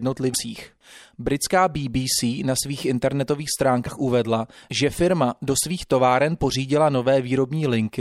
jednotlivých porcích. Britská BBC na svých internetových stránkách uvedla, že firma do svých továren pořídila nové výrobní linky